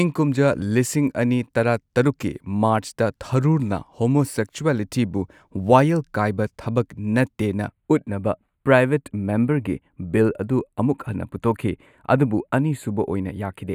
ꯏꯪ ꯀꯨꯝꯖꯥ ꯂꯤꯁꯤꯡ ꯑꯅꯤ ꯇꯔꯥꯇꯔꯨꯛꯀꯤ ꯃꯥꯔ꯭ꯆꯇ ꯊꯥꯔꯨꯔꯅ ꯍꯣꯃꯣꯁꯦꯛꯁꯨꯋꯦꯂꯤꯇꯤꯕꯨ ꯋꯥꯌꯦꯜ ꯀꯥꯏꯕ ꯊꯕꯛ ꯅꯠꯇꯦꯅ ꯎꯠꯅꯕ ꯄ꯭ꯔꯥꯏꯚꯦꯠ ꯃꯦꯝꯕꯔꯒꯤ ꯕꯤꯜ ꯑꯗꯨ ꯑꯃꯨꯛ ꯍꯟꯅ ꯄꯨꯊꯣꯛꯈꯤ ꯑꯗꯨꯕꯨ ꯑꯅꯤ ꯁꯨꯕ ꯑꯣꯏꯅ ꯌꯥꯈꯤꯗꯦ꯫